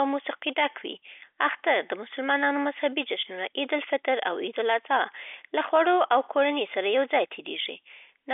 او موسیقۍ ډک وي. اختر د مسلمانانو مذهبي جشنونه، عید الفطر او عید الاضحی، له خوړو او کورنۍ سره یو ځای تېرېږي.